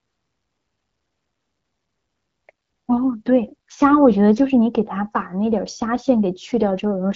哦，对，虾我觉得就是你给它把那点儿虾线给去掉之后，然后